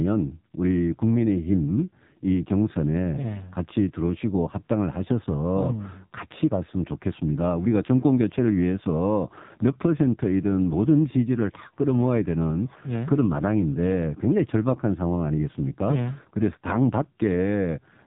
우리 국민의힘 이 경선에 네. 같이 들어오시고 합당을 하셔서 음. 같이 갔으면 좋겠습니다. 우리가 정권 교체를 위해서 몇 퍼센트이든 모든 지지를 다 끌어모아야 되는 네. 그런 마당인데 굉장히 절박한 상황 아니겠습니까? 네. 그래서 당 밖에